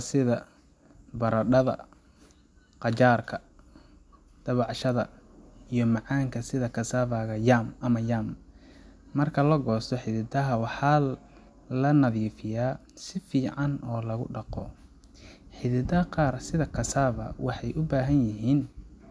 sida baradhada, qajaaarka, dabacasaha, iyo macaanka sida cassava ama yam. Marka la goosto xididdada, waxaa la nadiifiyaa si fiican oo lagu dhaqo, kadibna waxaa lagu karin karaa siyaabo kala duwan. Xididdada qaar sida cassava waxay u baahan yihiin